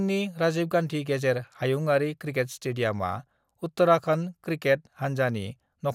राजीव गांधी गेजेर हायुंयारि क्रिकेट स्टेडियमआ उत्तराखंड क्रिकेट हानजानि